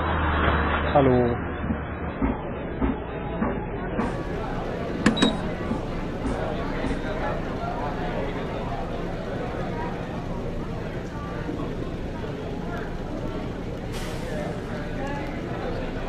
Hallo.